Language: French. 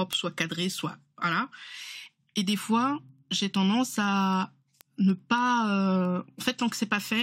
soit cadré, soit voilà. Et des fois, j'ai tendance à ne pas euh, en fait tant que c'est pas fait